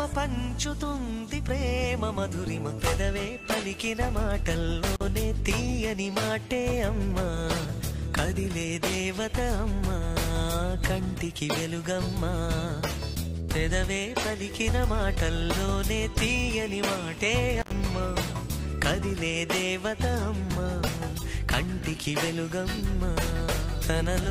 పంచుతుంది ప్రేమ మధురిమ పెదవే పలికిన మాటల్లోనే తీయని మాటే అమ్మా కదిలే దేవత అమ్మా కంటికి వెలుగమ్మా పెదవే పలికిన మాటల్లోనే తీయని మాటే అమ్మా కదిలే దేవత అమ్మా కంటికి వెలుగమ్మా తనలో